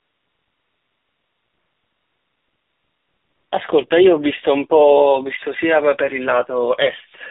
Ascolta, io ho visto un po', ho visto sia per il lato est